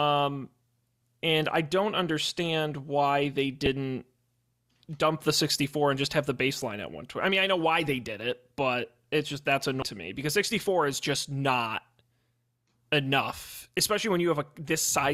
Um, and I don't understand why they didn't dump the 64 and just have the baseline at 120. I mean, I know why they did it, but it's just that's annoying to me because 64 is just not enough, especially when you have a this size